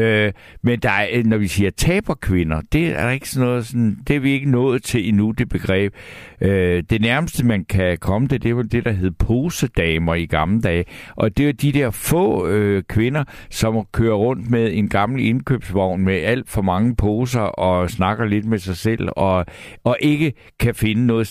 Øh, men der er, øh, når vi siger taberkvinder, det er der ikke sådan noget sådan, det er vi ikke nået til endnu, det begreb. Øh, det nærmeste, man kan komme det, det var det, der hed posedamer i gamle dage. Og det er de der få øh, kvinder, som kører rundt med en gammel indkøbsvogn med alt for mange poser og snakker lidt med sig selv og, og ikke kan finde noget